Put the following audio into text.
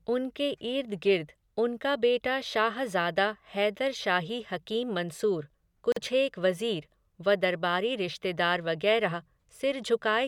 उनके ईर्दगिर्द, उनका बेटा शाहज़ादा हैदर शाही हकीम मंसूर, कुछेक वज़ीर, व दरबारी रिश्तेदार वगैरह, सिर झुकाए